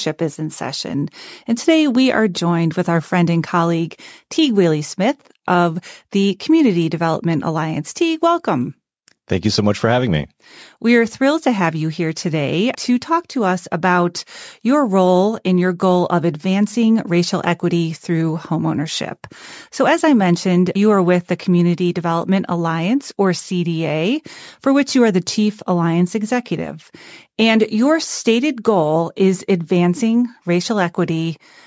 is in Session. And today we are joined with our friend and colleague, Teig Whaley Smith of the Community Development Alliance. Teig, welcome. Thank you so much for having me. We are thrilled to have you here today to talk to us about your role in your goal of advancing racial equity through homeownership. So as I mentioned, you are with the Community Development Alliance or CDA, for which you are the Chief Alliance Executive. And your stated goal is advancing racial equity